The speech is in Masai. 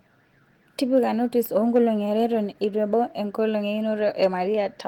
tipika notis o nkolong'I are eton eitu ebau enkolong einoto e maria